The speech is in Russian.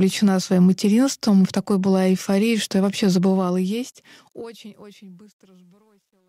увлечена своим материнством, в такой была эйфории, что я вообще забывала есть. Очень-очень быстро сбросила